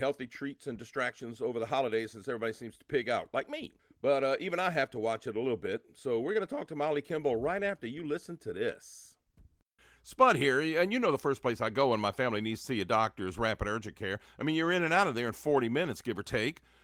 healthy treats and distractions over the holidays since everybody seems to pig out, like me. But uh, even I have to watch it a little bit. So we're going to talk to Molly Kimball right after you listen to this. Spud here, and you know the first place I go when my family needs to see a doctor is rapid urgent care. I mean, you're in and out of there in 40 minutes, give or take.